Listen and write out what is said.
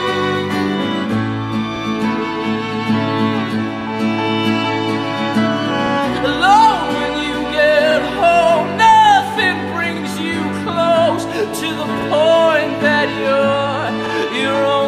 to the point that you're you're